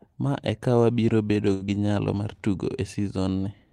"Ma eka wabiro bedo gi nyalo mar tugo e seson ni".